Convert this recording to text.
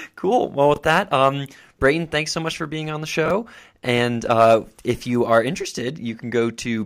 cool well with that um brayton thanks so much for being on the show and uh, if you are interested you can go to